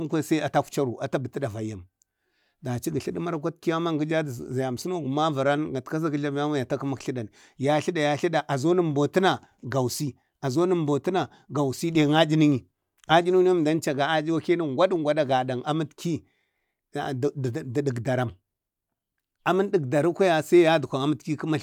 sai atu akwcharu ata butu davayyam, datci ga tlaɗu marakwati yauman ke jadu zayyan suno gumavaru gatkasa ya takemun tladan ya tlada ya tlada azanon ambotina gausi azan embotuna gausi dang adinny, adiny emdan caga adinny engwadingwada gadang amitki də dudikdaram amin dikdaru kwaya yat gwang amit ki kuma